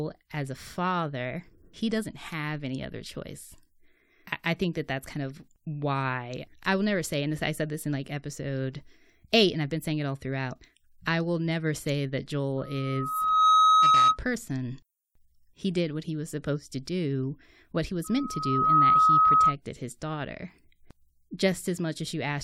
as a father, he doesn't have any other choice. I, I think that that's kind of why I will never say, and this, I said this in like episode eight, and I've been saying it all throughout. I will never say that Joel is a bad person. He did what he was supposed to do, what he was meant to do, and that he protected his daughter. Just as much as you ask